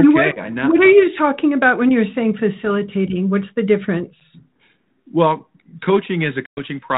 what, I know. What are you talking about when you're saying facilitating? What's the difference? Well, coaching is a coaching